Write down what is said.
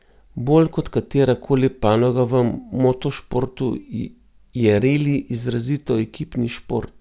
Bolj kot katera koli panoga v motošportu je reli izrazito ekipni šport.